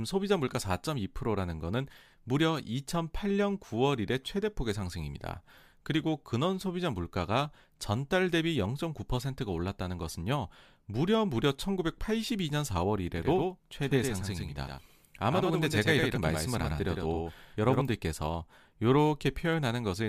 소비자 물가 4.2%라는 거는 무려 2008년 9월 일에 최대폭의 상승입니다. 그리고 근원 소비자 물가가 전달 대비 0.9%가 올랐다는 것은요. 무려 무려 1982년 4월 이래로 최대 상승입니다. 아마도 근데 제가 이렇게 말씀을 안 드려도 여러분들께서 이렇게 표현하는 것을